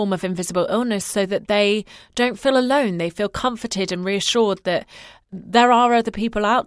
of invisible illness so that they don't feel alone. They feel comforted and reassured that there are other people out